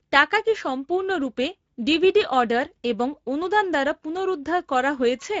টাকা কি সম্পূর্ণরূপে ডিভিডি অর্ডার এবং অনুদান দ্বারা পুনরুদ্ধার করা হয়েছে?